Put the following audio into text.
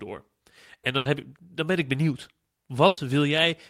door. En dan, heb ik, dan ben ik benieuwd. Wat wil jij